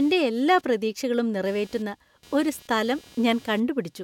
എന്‍റെ എല്ലാ പ്രതീക്ഷകളും നിറവേറ്റുന്ന ഒരു സ്ഥലം ഞാൻ കണ്ടുപിടിച്ചു.